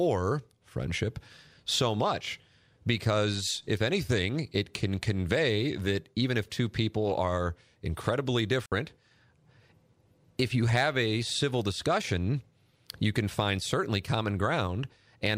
rapport, friendship, so much. Because if anything, it can convey that even if two people are incredibly different, if you have a civil discussion, you can find certainly common ground and